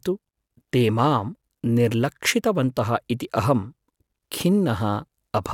ते मां निर्लक्षितवन्तः इति अहं खिन्नः